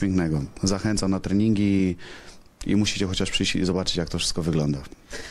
pięknego. Zachęcam na treningi, i musicie chociaż przyjść i zobaczyć, jak to wszystko wygląda.